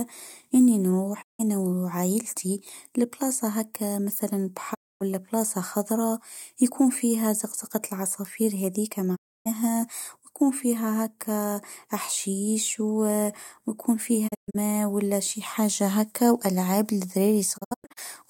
، إني نروح أنا وعايلتي لبلاصه هكا مثلاً بحر ولبلاصه خضرا. يكون فيها زقزقه العصافير هذيك معناها ،وتكون فيها هكا احشيش واكون فيها الما ولا شي حاجه هكا والعاب الدراري صار